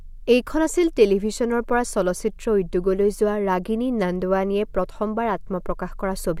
এইখন আছিল টেলিভিশ্যনৰ পৰা চলচ্চিত্ৰ উদ্যোগলৈ যোৱা ৰাগিনী নন্দৱানীয়ে প্ৰথমবাৰ আত্মপ্ৰকাশ কৰা ছবি।